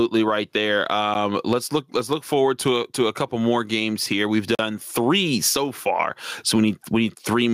right there. Um, let's look. Let's look forward to a, to a couple more games here. We've done three so far, so we need we need three